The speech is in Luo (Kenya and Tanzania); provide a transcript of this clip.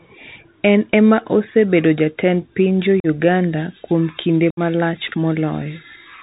En ema osebedo jatend piny jouganda kuom kinde malach moloyo.